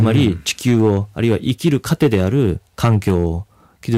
まり地球をあるいは生きる糧である環境を傷